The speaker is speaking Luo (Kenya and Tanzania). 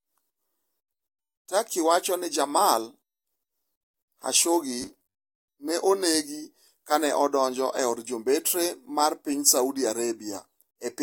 Turkey wacho ni Jamal Khashoggi ne 'onege' kane odonjo e od jombetre mar piny Saudi Arabia e